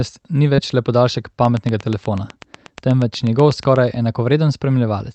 ni več le podaljšek pametnega telefona, temveč njegov skoraj enakovreden spremljevalec.